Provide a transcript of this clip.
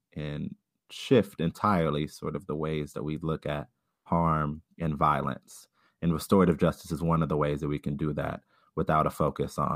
and shift entirely sort of the ways that we look at harm and violence. And restorative justice is one of the ways that we can do that without a focus on